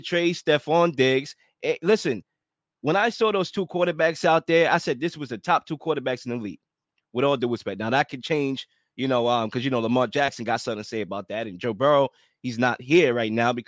trade Stefon Diggs. Hey, eh, listen, when I saw those two quarterbacks out there, I said this was the top two quarterbacks in the league, with all due respect. Now that could change, you know, um, because you know Lamar Jackson got something to say about that, and Joe Burrow, he's not here right now because